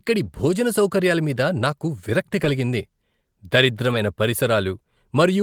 ఇక్కడి భోజన సౌకర్యాల మీద నాకు విరక్తి కలిగింది. దరిద్రమైన పరిసరాలు మరియు